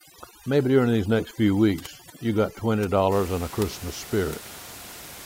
Maybe during these next few weeks, you got $20 and a Christmas spirit.